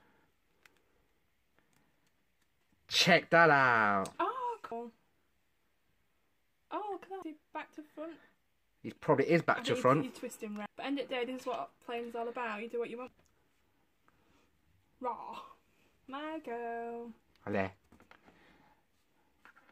Check that out. Oh, cool. Oh, look at he back to front? He probably is back to front. You twist him round, But end of there. day, this is what playing's all about. You do what you want Raw. My go. I'll there.